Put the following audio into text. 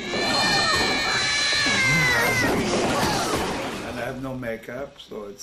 And I have no makeup, so it's